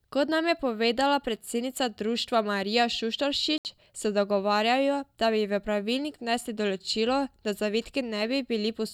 Kot nam je povedala predsednica društva Marija Šuštaršič, se dogovarjajo, da bi v pravilnik vnesli določilo, da zavitki ne bi bili